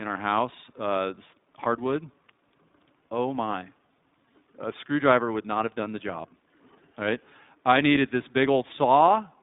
in our house, uh, hardwood. Oh my. A screwdriver would not have done the job. All right? I needed this big old saw